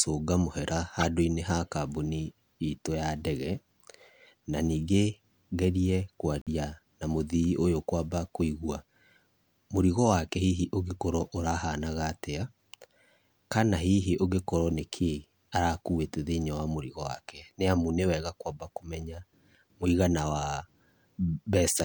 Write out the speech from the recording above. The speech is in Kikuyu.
gũcũnga mũhera handũ-inĩ ha kambuni itũ ya ndege na ningĩ ngerie kwaria na mũthii ũyũ kwamba kũigũa mũrigo wake hihi ũngĩkorwa ũrahanaga atĩa kana hihi ũngĩkorwo nĩkĩĩ arakũĩta thĩiniĩ wa mũrigo wake, niamũ niwega kwamba kũmenya mũigana wa mbeca